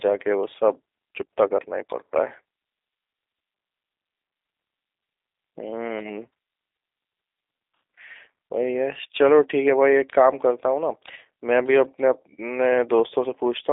जाके वो सब चुकता करना ही पड़ता है हम्म भाई यस चलो ठीक है भाई एक काम करता हूँ ना मैं भी अपने अपने दोस्तों से पूछता